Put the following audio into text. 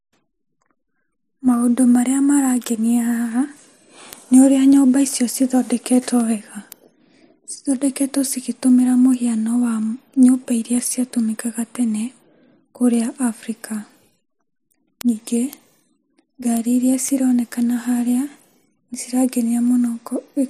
Maũndũ marĩa marangenia haha, nĩũrĩa nyũmba icio cithondeketwo wega. Cithondeketwo cigĩtũmĩra mũhaino wa nyũmba iria ciatũmĩkaga tene Afrika. Nyingĩ, ngari iria cironekana harĩa, nĩcirangenia mũno